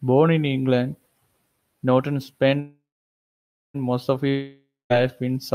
Born in England, Norton spent most of his life in